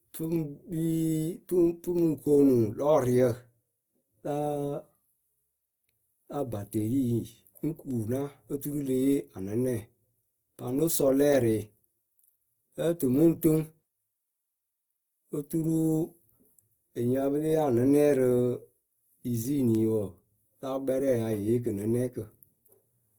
pɨ ŋ kpiii pɨŋ pɨŋ koonu lɔɔrɩyǝ La a la baterii ŋ kuuna oturu le yee anɨnɛyǝ. Panosɔlɛrɩɩ lǝ́ǝ tɨ mɨ ŋ toŋ. oturu enyiǝ pɨ ya pɨ lée yee anɨnɛ rɨ isiinii wɔɔ la akpɛrɛyǝ ya yée yee kɨnɨnɛkǝ